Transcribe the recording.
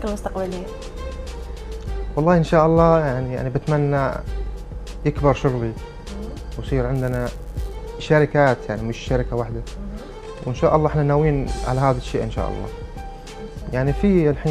المستقبليه؟ والله ان شاء الله يعني انا يعني بتمنى يكبر شغلي ويصير عندنا شركات يعني مش شركه واحده وان شاء الله احنا ناويين على هذا الشيء ان شاء الله يعني في